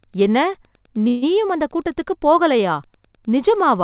என்ன நீயும் அந்த கூட்டத்துக்குப் போகலையா, நிஜமாவா?